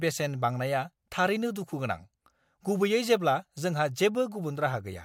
बेसेन बांनाया थारैनो दुखु गोनां, गुबैयै जेब्ला जोंहा जेबो गुबुन राहा गैया!